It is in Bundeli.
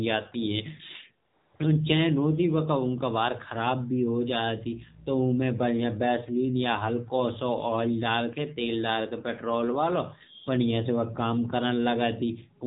जात है। जोन चैन होत ही बा कभी कभार खराब भी हो जात ही तो। उमहे बढ़िया वैसलीन या हलको से ऑइल दर्खे तेल दर्खे पेट्रोल दर्खे बस बढ़िया से काम करन लगत। ही